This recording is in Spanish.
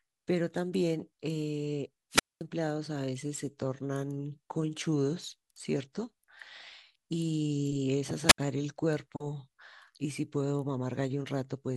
pero también eh, empleados a veces se tornan conchudos, ¿cierto? Y es a sacar el cuerpo y si puedo mamar gallo un rato,